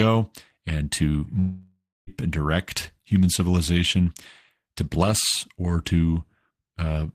go and to shape and direct human civilization to bless or to uh,